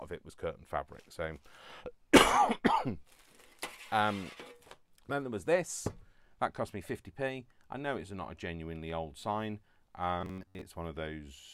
of it was curtain fabric. So um, then there was this. That cost me 50p. I know it's not a genuinely old sign. Um, it's one of those